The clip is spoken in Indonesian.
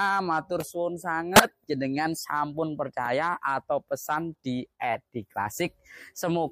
matur suwun sangat jenengan sampun percaya atau pesan di Edi Klasik. Semoga